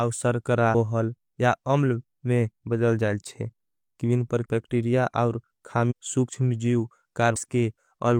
और सरकरा अलकोहल या अम्ल में बदल जाल छे किन। विन बेक्टीरिया और खामीर सुक्षमजीव। कार्बो की